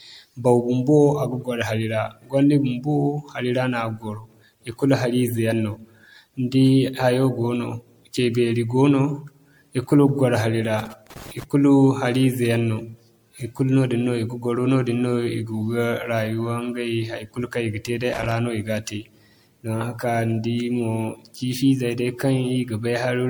Baw bumbo a ga gwaro hari ra, gwandi bumbo hari ra no a ga gwaro ikulu harize yaŋ no ni di hayo goono, cee beeri goono, ikulu ga gwaro hari ra. Ikulu harize yaŋ no ikulu noodin no i ga gwaro noodin no i go ga rayuwa ɲgay haikulu kaŋ i ga te day a ra no i ga te. ka ni di mo ciifi izey day kaŋ ir ga bay hari